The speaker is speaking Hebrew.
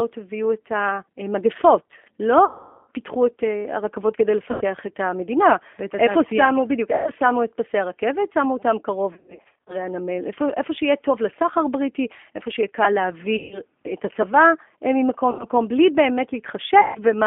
הביאו את המגפות. לא פיתחו את אה, הרכבות כדי לפתח את המדינה. ואת התעשייה. איפה שמו, בדיוק, שמו את פסי הרכבת? שמו אותם קרוב לערי הנמל. איפה, איפה שיהיה טוב לסחר בריטי, איפה שיהיה קל להעביר את הצבא ממקום למקום, בלי באמת להתחשב במה